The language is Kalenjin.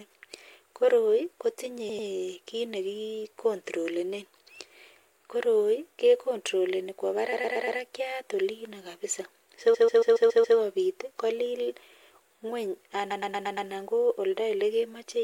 ak koroi kotinye kit nekicontrolenen koroi kecontroleni Kowa barakiat Olin kabisa sikobit kolil ngweny ako oldo yelekemache